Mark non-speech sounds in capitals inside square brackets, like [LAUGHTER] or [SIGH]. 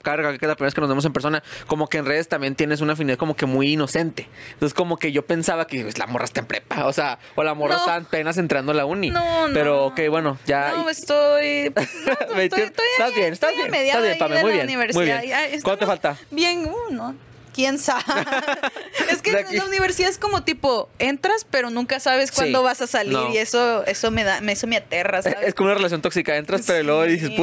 carga, que es la primera vez que nos vemos en persona, como que en redes también tienes una afinidad como que muy inocente. Entonces, como que yo pensaba que pues, la morra está en prepa, o sea, o la morra está apenas entrando a la uni. No, no. Pero, ok, bueno, ya. No, pues, [LAUGHS] estoy. estoy, estás bien, estás bien. Estás bien, Pame, bien. Muy bien. ¿Cuándo ¿Cuánto te falta? Bien, uno. ¿Quién [LAUGHS] sabe? es que en la universidad es como tipo, entras pero nunca sabes cuándo vas a salir y eso eso me da eso me aterra, Es como una relación tóxica, entras pero luego dices,